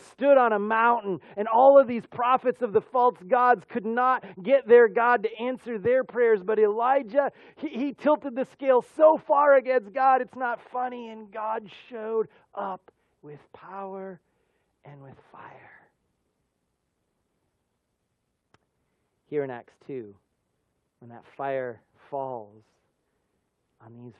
stood on a mountain, and all of these prophets of the false gods could not get their God to answer their prayers, but Elijah, he, he tilted the scale so far against God, it's not funny, and God showed up with power and with fire. Here in Acts 2, when that fire falls on these